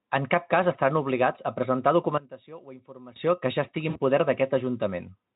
En cap cas estaran obligats a presentar documentació o informació que ja estigui poder d'aquest Ajuntament.